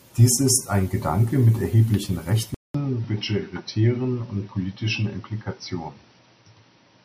Dies ist ein Gedanke mit erheblichen rechtlichen, budgetären und politischen Implikationen.